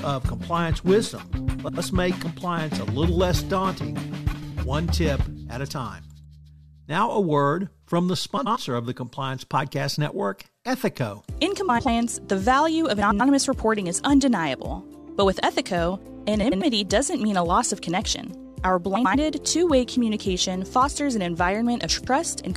of compliance wisdom. Let's make compliance a little less daunting, one tip at a time. Now, a word from the sponsor of the Compliance Podcast Network, Ethico. In compliance, the value of anonymous reporting is undeniable. But with Ethico, anonymity doesn't mean a loss of connection. Our blinded, two way communication fosters an environment of trust and